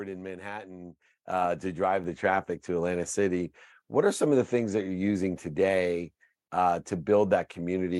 in Manhattan uh, to drive the traffic to Atlanta City. What are some of the things that you're using today uh, to build that community